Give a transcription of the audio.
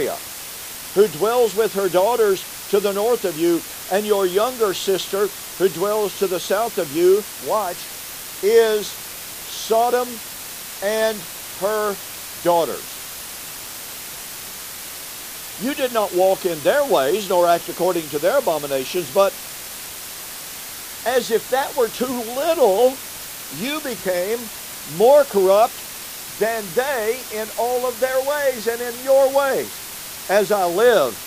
who dwells with her daughters to the north of you, and your younger sister, who dwells to the south of you, watch, is Sodom and her daughters. You did not walk in their ways, nor act according to their abominations, but as if that were too little, you became more corrupt than they in all of their ways and in your ways. As I live,